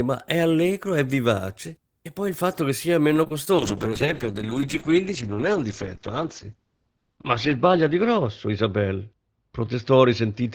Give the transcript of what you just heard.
ma è allegro, è vivace. E poi il fatto che sia meno costoso, per esempio, del Luigi XV non è un difetto, anzi. Ma si sbaglia di grosso, Isabel, protestò risentita